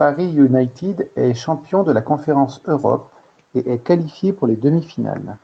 Paris United est champion de la conférence Europe et est qualifié pour les demi-finales.